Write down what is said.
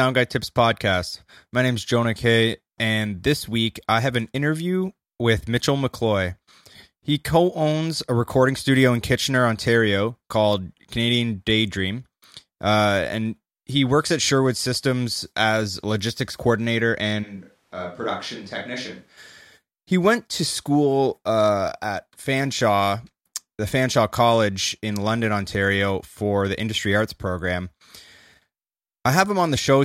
Sound Guy Tips Podcast. My name is Jonah Kay, and this week I have an interview with Mitchell McCloy. He co owns a recording studio in Kitchener, Ontario called Canadian Daydream, uh, and he works at Sherwood Systems as logistics coordinator and uh, production technician. He went to school uh, at Fanshawe, the Fanshawe College in London, Ontario, for the industry arts program I have him on the show